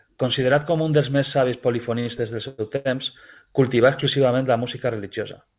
Considerat com un dels més savis polifonistes del seu temps, cultivà exclusivament la música religiosa.